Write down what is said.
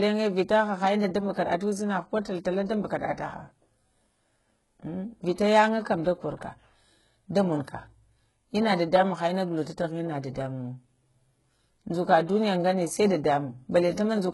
ghulanyə vita haha unda da monuka da zharha ko tala tala ɗə bukaɗata vita yanga kam koruka, da monuka ina dadamuŋn ha ina guluta taghaŋ dadamuŋmyo zəka duniya gannə saidadamuŋm balantan əmə dzəka